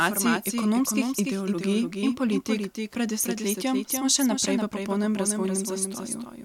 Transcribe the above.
deformaciji ekonomskih ideologij in politik pred desetletjem smo še naprej v popolnem razvojnem zastoju.